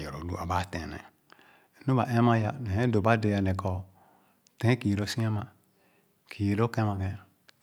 yɔrɔ lu abà tɛɛnɛ. Nu ba ɛmma ya nee dōō ba déé aneh kɔ tɛɛnɛ. Nu ba ɛmma ya nee dōō ba déé aneh kɔ tɛɛn kii lóó si ama, kii lóó kēma kēn,